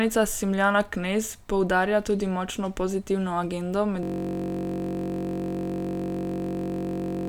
Smiljana Knez poudarja tudi močno pozitivno agendo med